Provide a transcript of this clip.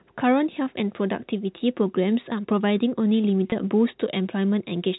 current health and productivity programmes are providing only limited boosts to employment engagement